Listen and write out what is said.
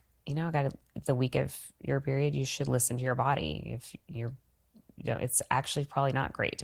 you know, I got the week of your period, you should listen to your body. If you're, you know, it's actually probably not great to